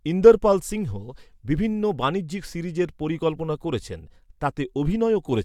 ইন্দরপাল সিংহ বিভিন্ন বাণিজ্যিক সিরিজের পরিকল্পনা করেছেন। তাতে অভিনয়ও